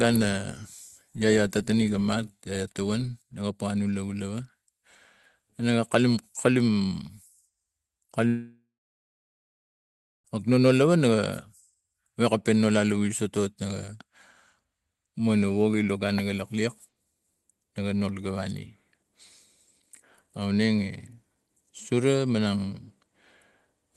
yaya tatani ga mat a tawan kalum kalume kalume nonoll lava na wegape nan sotot mono woge ga gun iga lak liak naga noli ga vane aunege surea manang.